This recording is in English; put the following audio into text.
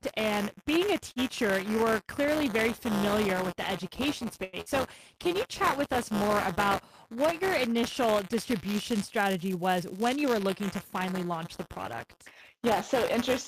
and being a teacher, you are clearly very familiar with the education space. So can you chat with us more about what your initial distribution strategy was when you were looking to finally launch the product? product? Yeah, so interestingly,